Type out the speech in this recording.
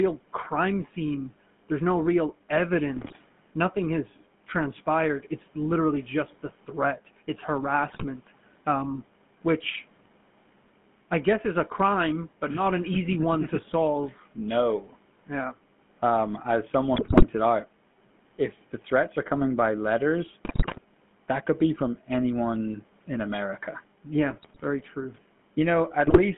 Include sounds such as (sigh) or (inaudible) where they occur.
real crime scene. There's no real evidence. Nothing has transpired. It's literally just the threat. It's harassment, um, which I guess is a crime, but not an easy one to (laughs) solve. No. Yeah um, as someone pointed out, if the threats are coming by letters, that could be from anyone in America. Yeah, very true. You know, at least